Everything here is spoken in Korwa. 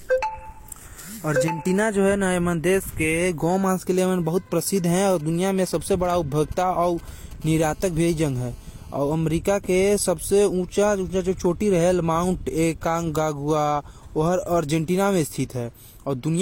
अर्जेंटीना गौ मांस के लिए प्रसिद्ध हवे, दुनिया के सबसे बड़का गौ मांस के उपभोक्ता अउ निर्यातक भी एहि हवे। दुनिया